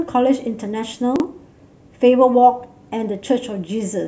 College International Faber Walk and The Church of Jesus